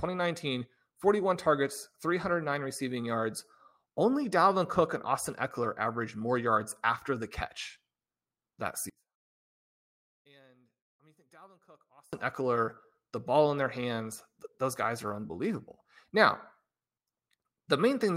2019, 41 targets, 309 receiving yards. Only Dalvin Cook and Austin Ekeler averaged more yards after the catch that season. And I mean, you think Dalvin Cook, Austin Ekeler, the ball in their hands, th- those guys are unbelievable. Now, the main thing